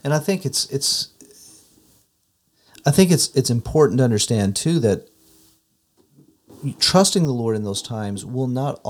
And I think it's it's I think it's it's important to understand too that trusting the Lord in those times will not